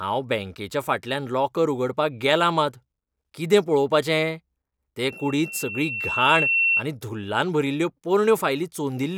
हांव बॅंकेच्या फाटल्यान लॉकर उगडपाक गेलां मात, कितें पळोवपाचें?ते कुडींत सगळी घाण आनी धुल्लान भरिल्ल्यो पोरण्यो फायली चोंदिल्ल्यो.